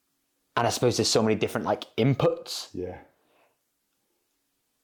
and I suppose there's so many different like inputs. Yeah.